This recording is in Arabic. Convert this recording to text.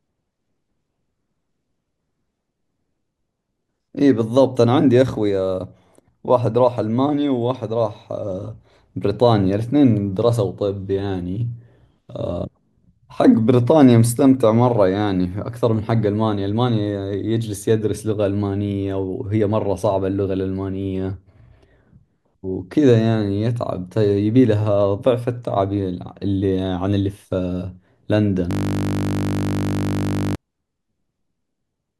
اي بالضبط انا عندي اخوي واحد راح ألمانيا وواحد راح آه، بريطانيا الاثنين درسوا طب يعني حق بريطانيا مستمتع مرة يعني أكثر من حق ألمانيا ألمانيا يجلس يدرس لغة ألمانية وهي مرة صعبة اللغة الألمانية وكذا يعني يتعب ت- يبي لها ضعف التعب يلع- اللي عن اللي في آه، لندن